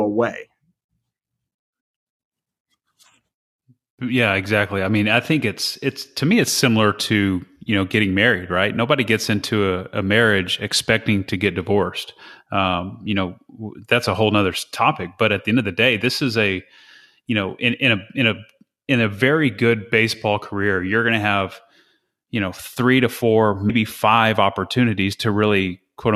away? Yeah, exactly. I mean, I think it's it's to me it's similar to you know getting married, right? Nobody gets into a, a marriage expecting to get divorced. Um, you know, that's a whole nother topic. But at the end of the day, this is a you know in in a in a in a very good baseball career, you're going to have you know, three to four, maybe five opportunities to really quote